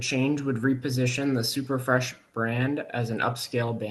change would re-position the Superfresh brand as an upscale